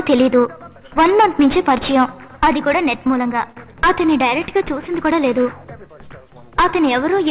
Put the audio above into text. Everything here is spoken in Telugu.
తెలియదు వన్ మంత్ నుంచే పరిచయం అది కూడా నెట్ మూలంగా అతన్ని డైరెక్ట్ గా చూసింది కూడా లేదు అతను ఎవరో